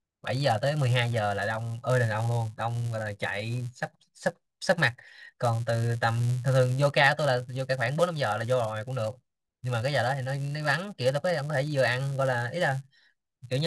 7 giờ tới 12 giờ là đông ơi là đông luôn đông gọi là chạy sắp sắp sắp mặt còn từ tầm thường thường vô ca của tôi là vô ca khoảng 4 5 giờ là vô rồi cũng được nhưng mà cái giờ đó thì nó nó vắng kiểu tôi có ông có thể vừa ăn gọi là ý là kiểu như